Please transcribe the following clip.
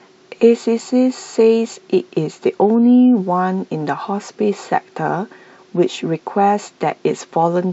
Assisi says IT is the only one in the hospice sector which requests that its volunteers